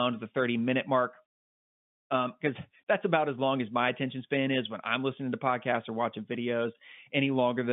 the 30 minute mark because um, that's about as long as my attention span is when I'm listening to podcasts or watching videos. Any longer than